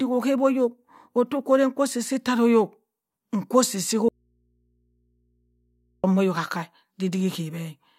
obik ohawa oyok oden ko osi si tarra oyok, nkwa osi-si ko chawi oyok emma kka odi-dimi ohawe